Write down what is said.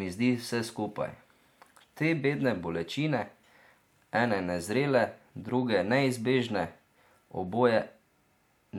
mi zdi vse skupaj, te bedne bolečine, ene nezrele, druge neizbežne, oboje